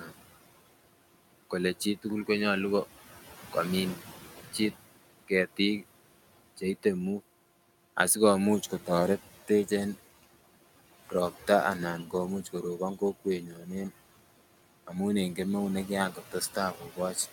kole chitugul konyolu komin ketiik cheite muut asikomuch kotoretech en ropta ana komuch korobon kokwet nyon amun en kemeut ne kian kotesetai koboch keny